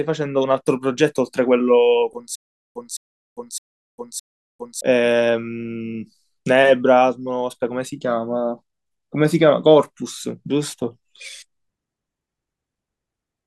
facendo un altro progetto oltre quello con ehm, Nebra, Asmo, aspetta, come si chiama? Come si chiama? Corpus, giusto?